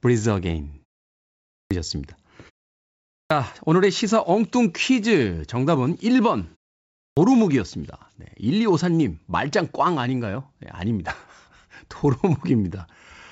Breathe Again 들으셨습니다. 자, 오늘의 시사 엉뚱 퀴즈 정답은 1번 도루묵이었습니다. 네, 1254님 말짱 꽝 아닌가요? 네, 아닙니다. 도로묵입니다.